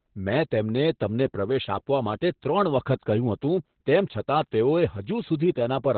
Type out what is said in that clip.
મેં તેમને તમને પ્રવેશ આપવા માટે ત્રણ વખત કહ્યું હતું, તેમ છતાં તેઓએ હજુ સુધી તેના પર